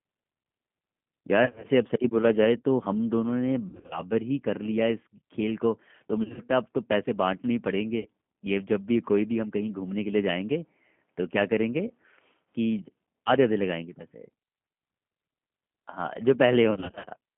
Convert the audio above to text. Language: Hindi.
यार वैसे अब सही बोला जाए तो हम दोनों ने बराबर ही कर लिया इस खेल को तो मुझे लगता है अब तो पैसे बांटने ही पड़ेंगे ये जब भी कोई भी हम कहीं घूमने के लिए जाएंगे तो क्या करेंगे कि आधे आधे लगाएंगे पैसे हाँ जो पहले होना था